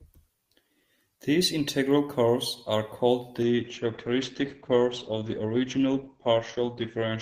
These integral curves are called the characteristic curves of the original partial differential